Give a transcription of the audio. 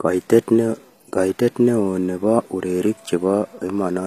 Kaitet ne o ne bo urerik che bo emonotok